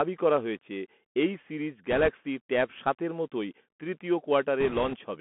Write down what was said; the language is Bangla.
দাবি করা হয়েছে এই সিরিজ গ্যালাক্সি ট্যাব সাত এর মতই তৃতীয় কোয়ার্টারে লঞ্চ হবে